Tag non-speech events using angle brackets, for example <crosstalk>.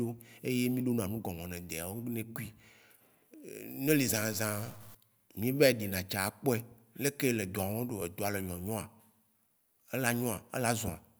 ɖeo. Eye mí ɖo ehũ gɔme nɛ de wo ne kui. <hesitation> Ne li zãzã, mí vɛ dze na tsa kpɔe. Leke le dzɔ̃ wo le dzi ya me le no nya? Ela nyoa, ela zɔ̃a?